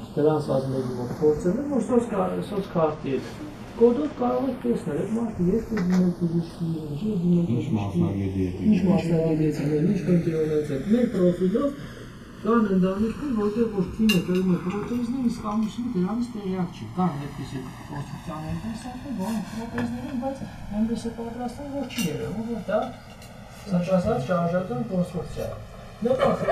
դրանց ազգերի մոտ փորձել եմ, որ սոց սոց քարտի է կոդով կարող եք տեսնել, այդ մարդը երբ է դիմել բժշկի, ինչ է դիմել բժշկի, ինչ մասնագետի է, ինչ մասնագետի է, ինչ կընտրողներից է։ Մեր պրոֆիլով կան ընտանիքներ, որտեղ որ կինը կրում է պրոթեզներ, իսկ ամուսինը դրանից տեղյակ չի։ Կան այդպիսի կոնստրուկցիաներ տեսակներ, որոնք պրոթեզներ են, բայց այնպես է պատրաստվում, որ չի երևում, որ դա ծածկված շարժական կոնստրուկցիա է։ Նման